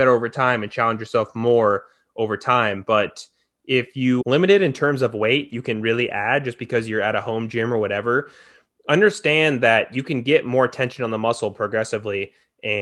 better over time and challenge yourself more over time. But if you limited in terms of weight, you can really add just because you're at a home gym or whatever understand that you can get more tension on the muscle progressively